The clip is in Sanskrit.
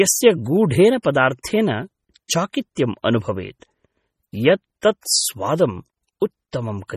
इत्यस्य गूढेन पदार्थेन चाकित्यं अनुभवेत्, यत् तत् स्वादम् उत्तमं